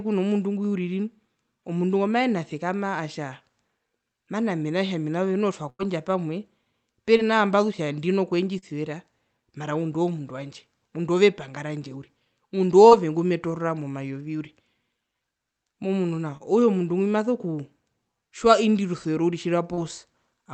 kuno mundu ngwi uriri omundu ngo maenene asekama atja mana mena rokutja ami naove noho twakondja pamwe peri nawa mbazuu kutja ndino kwendjisuvera mara ngunda oove omundu wandje ngunda oove epanga randje uriri ngunda oove ngumetoorora momayovi uriri momunu nao okutja omundu ngo maso kuu tjiwa indi orusuvero uriri tjirwa pause